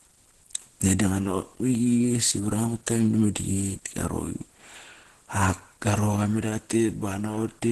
Meda ngua naqot maqi. Si varanga ma time dam me da qi. Ak goraqa meda qatet ba qatnaqot